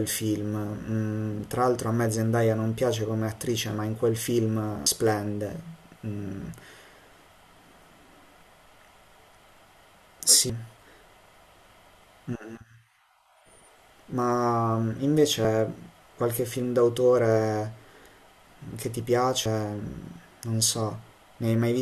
film. Mm, tra l'altro a me Zendaya non piace come attrice, ma in quel film eh, splende. Mm, sì, ma mm, invece qualche film d'autore che ti piace, mm, non so, ne hai mai